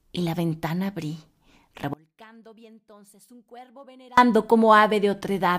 Y la ventana abrí. Revolcando vi entonces un cuervo venerando como ave de otra edad.